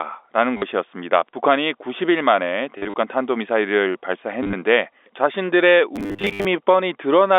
있었다라는 것이었습니다. 북한이 90일 만에 대륙간 탄도미사일을 발사했는데 자신들의 움직임이 뻔히 드러나는